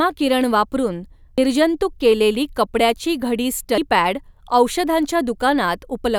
किरण वापरून निर्जंतुक केलेली कपडयाची घडी स्टरीपॅड औषधांच्या दुकानात उपलब्ध